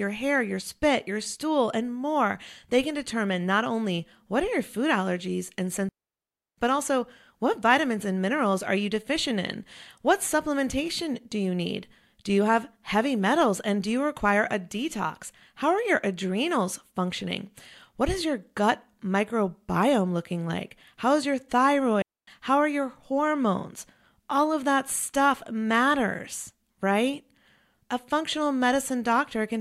your hair, your spit, your stool, and more, they can determine not only what are your food allergies and but also what vitamins and minerals are you deficient in? What supplementation do you need? Do you have heavy metals and do you require a detox? How are your adrenals functioning? What is your gut microbiome looking like? How's your thyroid? How are your hormones? All of that stuff matters, right? A functional medicine doctor can